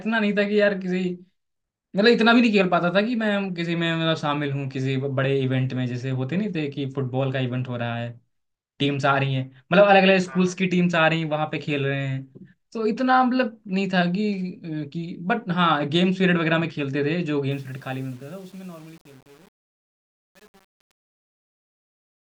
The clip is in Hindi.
नहीं था कि यार किसी मतलब इतना भी नहीं खेल पाता था कि मैं किसी में मतलब शामिल हूँ किसी बड़े इवेंट में जैसे होते नहीं थे कि फुटबॉल का इवेंट हो रहा है टीम्स आ रही हैं मतलब अलग अलग स्कूल्स हाँ की टीम्स आ रही हैं वहाँ पे खेल रहे हैं तो इतना मतलब नहीं था कि कि बट हाँ गेम्स पीरियड वगैरह में खेलते थे जो गेम्स पीरियड खाली मिलता था उसमें नॉर्मली खेलते थे मेरे दोस्तों का सिलेक्शन हुआ था बहुत